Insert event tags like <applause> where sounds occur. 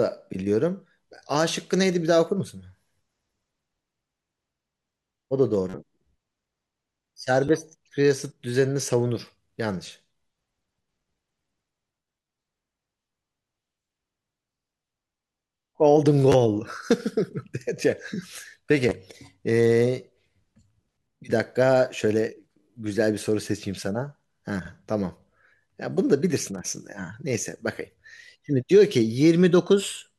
da biliyorum. A şıkkı neydi bir daha okur musun? O da doğru. Serbest piyasa düzenini savunur. Yanlış. Golden goal. <laughs> Peki. Ee, bir dakika şöyle güzel bir soru seçeyim sana. Ha, tamam. Ya bunu da bilirsin aslında ya. Neyse bakayım. Şimdi diyor ki 29